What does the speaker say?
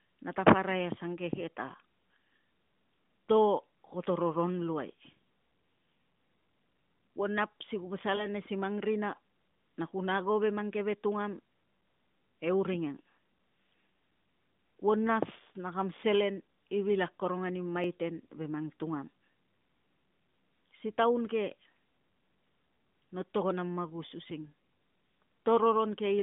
natapa arai asangeke ta koto roron luai. Kuo nap si ku pasal ane si mang rina na kun ago ve mang keve tungam e uring ang. Kuo nas na kam selen i vil akorong ani maiten ve mang tungam. Si taun ke no togon a magus using to roron ke i